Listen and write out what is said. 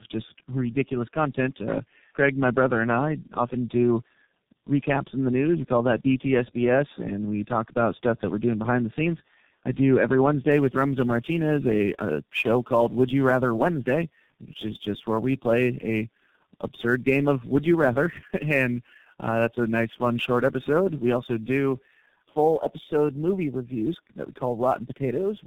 just ridiculous content. Uh, Craig, my brother, and I often do recaps in the news. We call that BTSBS, and we talk about stuff that we're doing behind the scenes. I do every Wednesday with Remzo Martinez a, a show called Would You Rather Wednesday, which is just where we play a absurd game of Would You Rather, and uh, that's a nice, fun, short episode. We also do full episode movie reviews that we call Rotten Potatoes,